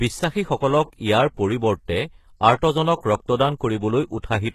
বিশ্বাসীসকলক ইয়াৰ পৰিৱৰ্তে আৰ্তজনক ৰক্তদান কৰিবলৈ উৎসাহিত